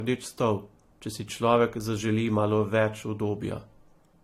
rdeč stol, če si človek zaželi malo več udobja.